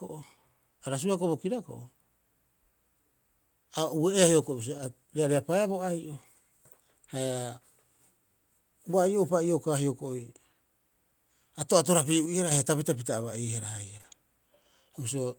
A rasuia hioko'i bo kirako'o, a ue'eea hioko'i bisio a reareapaaea boai'o aa, ua ai'o'upa iokaa hioko'i ato'atorapiu'iihara, heetaapita pita aba'iihara haia. Bisio,